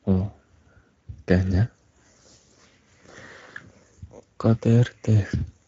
bo Kenya ko terter